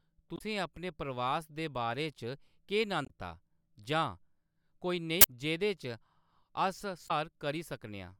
"तुसें अपने प्रवास दे बारे च केह्‌‌ नंद लैता ?" जां, "कोई नेही ऐ जेह्‌‌‌दे च अस सुधार करी सकने आं